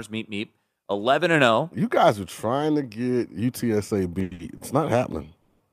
meet meet 11 and 0. You guys are trying to get UTSA beat. It's not happening.